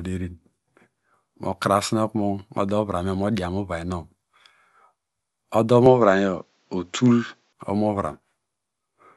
oderin mokraene okunu ude omovamyo modian muvayno ode omavranyo. Onu